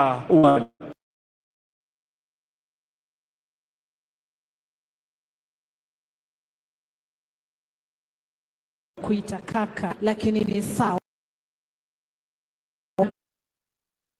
uwanja kuita kaka, lakini ni sawa